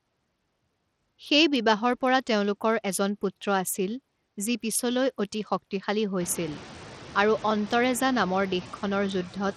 সেই বিবাহৰ পৰা তেওঁলোকৰ এজন পুত্ৰ আছিল যি পিছলৈ অতি শক্তিশালী হৈছিল আৰু অন্তৰেজা নামৰ দেশখনৰ